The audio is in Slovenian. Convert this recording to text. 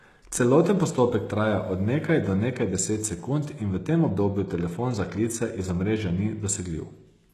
Celoten postopek traja od nekaj do nekaj deset sekund in v tem obdobju telefon za klice iz omrežja ni dosegljiv.